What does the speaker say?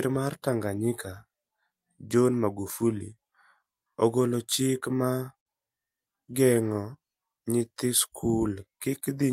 mar Tanganyika, John Magufuli, ogolo chik ma geng'o nyithi skul kik dhi